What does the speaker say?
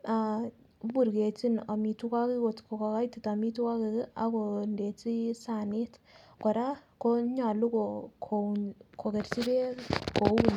iburkechi omitwokik kot ko ko koiti omitwokik kii ako ndechi sanit. Koraa konyoluu ko kokeechi beek koun